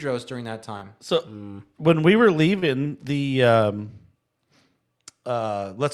during that time. So mm. when we were leaving, the um, uh, Let's